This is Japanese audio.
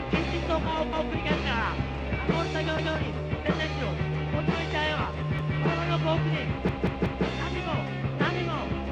繰り返しながらこの作業に全体を持ち込みたいような我の幸福に何も何にも